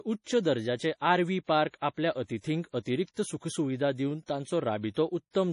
उच्च दर्जाचे RV. Park आपल्या अतिथींक अतिरिक्त सुखसुविधा दिवन तांचो राबितो उत्तम